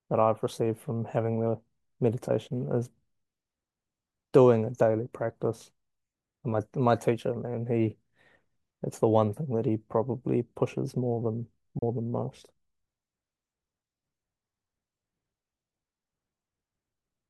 that I've received from having the meditation is doing a daily practice. And my my teacher, man, he it's the one thing that he probably pushes more than more than most.